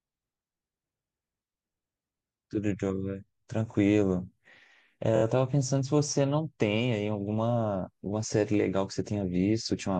Tudo jóia, tranquilo. É, eu tava pensando se você não tem aí alguma, alguma série legal que você tenha visto